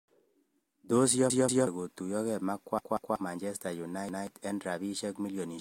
Tos yamege kotuyoge Maguire ak Man Utd eng rabisiek milionisiek